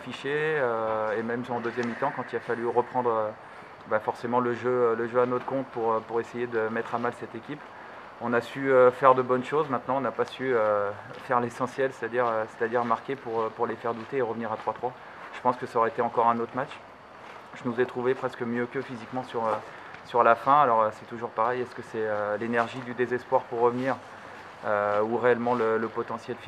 affichées. Euh, et même en deuxième mi-temps, quand il a fallu reprendre euh, bah, forcément le jeu, le jeu à notre compte pour, essayer de mettre à mal cette équipe, on a su euh, faire de bonnes choses. Maintenant, on n'a pas su faire l'essentiel, c'est-à-dire, c'est-à-dire marquer pour, pour les faire douter et revenir à 3-3. Je pense que ça aurait été encore un autre match je nous ai trouvé presque mieux que physiquement sur, euh, sur la fin. Alors euh, c'est toujours pareil, est-ce que c'est euh, l'énergie du désespoir pour revenir ou réellement le, potentiel